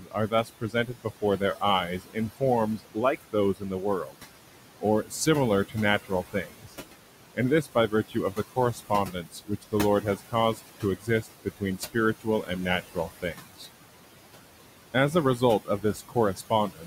are thus presented before their eyes in forms like those in the world, or similar to natural things, and this by virtue of the correspondence which the Lord has caused to exist between spiritual and natural things. As a result of this correspondence,